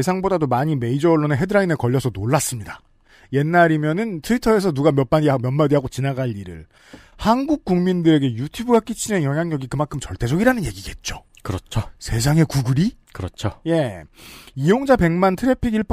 예상보다도 많이 메이저 언론의 헤드라인에 걸려서 놀랐습니다. 옛날이면은 트위터에서 누가 몇 마디, 몇 마디 하고 지나갈 일을 한국 국민들에게 유튜브가 끼치는 영향력이 그만큼 절대적이라는 얘기겠죠. 그렇죠. 세상의 구글이? 그렇죠. 예. 이용자 100만 트래픽